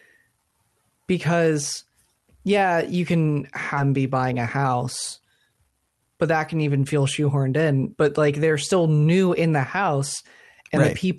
because yeah, you can have them be buying a house, but that can even feel shoehorned in. But like they're still new in the house, and right. the